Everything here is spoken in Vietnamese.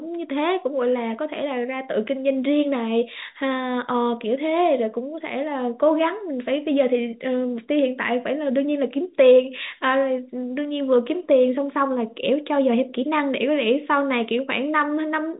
như thế, cũng gọi là có thể là ra tự kinh doanh riêng này. Ha, ờ, kiểu thế rồi cũng có thể là cố gắng mình phải bây giờ thì ờ, mục tiêu hiện tại phải là đương nhiên là kiếm tiền À, rồi đương nhiên vừa kiếm tiền song song là kiểu trau dồi thêm kỹ năng để có thể sau này kiểu khoảng 5 năm năm